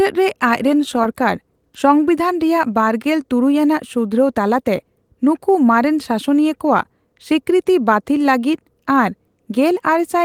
ᱨᱮ, ᱟᱡᱨᱮᱱ ᱥᱚᱨᱠᱟᱨ ᱥᱚᱝᱵᱤᱫᱷᱟᱱ ᱨᱮᱭᱟᱜ ᱵᱟᱨᱜᱮᱞ ᱛᱩᱨᱩᱭ ᱟᱱᱟᱜ ᱥᱩᱫᱷᱨᱟᱹᱣ ᱛᱟᱞᱟᱛᱮ ᱱᱩᱠᱩ ᱢᱟᱨᱮᱱ ᱥᱟᱥᱚᱱᱤᱭᱟᱹ ᱠᱚᱣᱟᱜ ᱥᱤᱠᱠᱨᱤᱛᱤ ᱵᱟᱛᱷᱤᱞ ᱞᱟᱹᱜᱤᱫ ᱟᱨ ᱜᱮᱞᱟᱨᱮᱥᱟᱭ